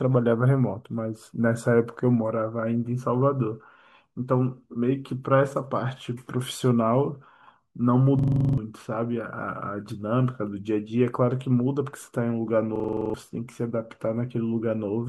trabalhava remoto, mas nessa época eu morava ainda em Salvador. Então, meio que para essa parte profissional não mudou muito, sabe? A, a a dinâmica do dia a dia, é claro que muda porque você está em um lugar você tem que se adaptar naquele lugar novo,